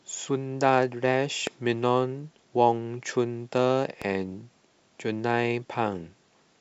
Sundaresh Menon Wang Chunde and Jernnine Pang